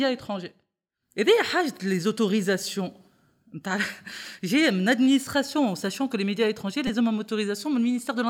étrangers. Et d'ailleurs, les autorisations. J'ai une administration, en sachant que les médias étrangers, les hommes en autorisation, le ministère de